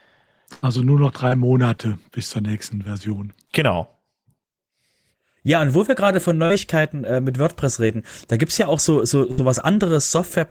Also nur noch drei Monate bis zur nächsten Version. Genau. Ja, und wo wir gerade von Neuigkeiten äh, mit WordPress reden, da gibt's ja auch so, so, so was anderes